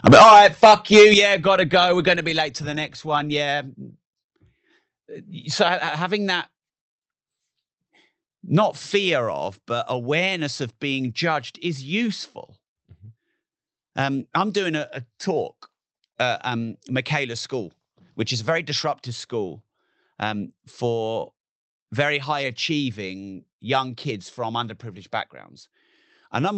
I'd be, all right, fuck you. Yeah, gotta go. We're going to be late to the next one. Yeah, so having that not fear of, but awareness of being judged is useful. Mm-hmm. Um, I'm doing a, a talk at um, Michaela School, which is a very disruptive school um, for very high achieving young kids from underprivileged backgrounds. And I'm